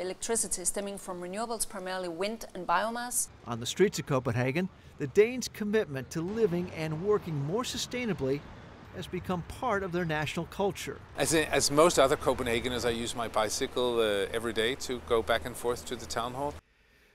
electricity stemming from renewables, primarily wind and biomass. On the streets of Copenhagen, the Danes' commitment to living and working more sustainably has become part of their national culture. As, in, as most other Copenhageners, I use my bicycle uh, every day to go back and forth to the town hall.